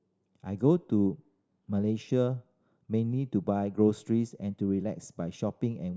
I go to Malaysia mainly to buy groceries and to relax by shopping and